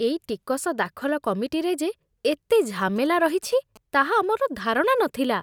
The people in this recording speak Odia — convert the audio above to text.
ଏଇ ଟିକସ ଦାଖଲ କାମଟିରେ ଯେ ଏତେ ଝାମେଲା ରହିଛି, ତାହା ଆମର ଧାରଣା ନଥିଲା!